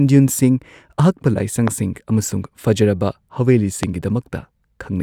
ꯗ꯭ꯌꯨꯟꯁꯤꯡ, ꯑꯍꯛꯄ ꯂꯥꯏꯁꯪꯁꯤꯡ ꯑꯃꯁꯨꯡ ꯐꯖꯔꯕ ꯍꯚꯦꯂꯤꯁꯤꯡꯒꯤꯗꯃꯛꯇ ꯈꯪꯅꯩ꯫